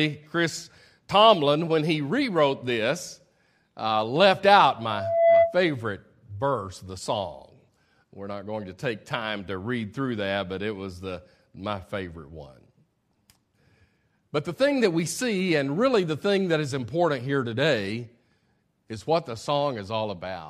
Chris Tomlin, when he rewrote this, uh, left out my, my favorite verse of the song. We're not going to take time to read through that, but it was the, my favorite one. But the thing that we see, and really the thing that is important here today, is what the song is all about,